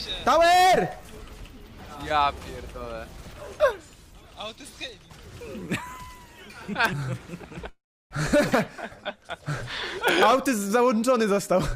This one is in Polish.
Tower! Ja pierdolę. Autoscaling. Autyzm załączony został.